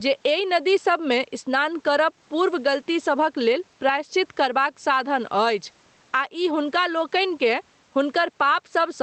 जे एहि नदीसबमे स्नान करब पूर्व गलतीसभक लेल प्रायश्चित करबाक साधन अछि, आ ई हुनकालोकनिकेँ हुनकर पापसबसँ